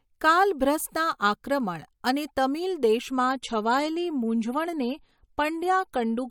કાલભ્રસના આક્રમણ અને તમિલ દેશમાં છવાયેલી મૂંઝવણને પંડ્યા કડુંગોન